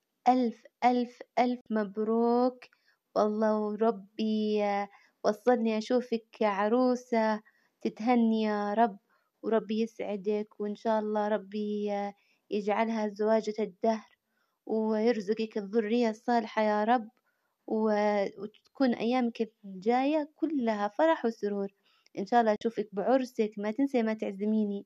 ألف ألف ألف مبروك، والله وربي وصلني أشوفك عروسة، تتهني يا رب وربي يسعدك، وإن شاء الله ربي يجعلها زواجة الدهر، ويرزجك الذرية الصالحة يا رب، و تكون أيامك الجاية كلها فرح وسرور، إن شاء الله أشوفك بعرسك، ما تنسي ما تعزميني،